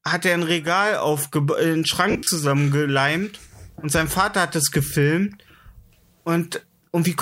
hat er ein Regal aufge äh, einen Schrank zusammengeleimt und sein Vater hat es gefilmt und und wie